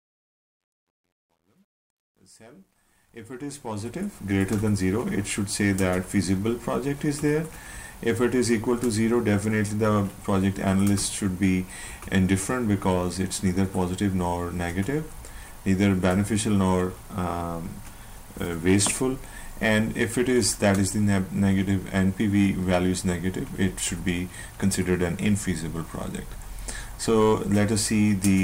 is in age 14 column cell, if it is positive, greater than 0, it should say that feasible project is there. If it is equal to 0, definitely the project analyst should be indifferent because it's neither positive nor negative, neither beneficial nor um, uh, wasteful and if it is that is the ne negative NPV value is negative it should be considered an infeasible project so let us see the